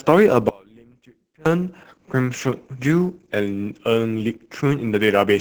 story about Peng Kang Siong Joo and Ng Li Chin in the database